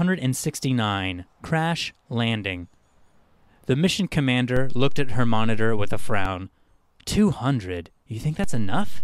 169 Crash Landing. The mission commander looked at her monitor with a frown. 200? You think that's enough?